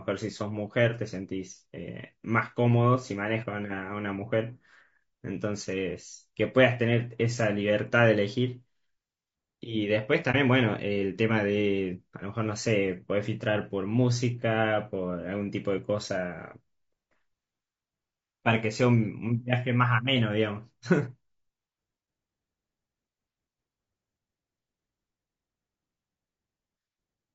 mejor si sos mujer te sentís eh, más cómodo si manejas a una, a una mujer. Entonces, que puedas tener esa libertad de elegir. Y después también, bueno, el tema de, a lo mejor, no sé, podés filtrar por música, por algún tipo de cosa para que sea un, un viaje más ameno, digamos.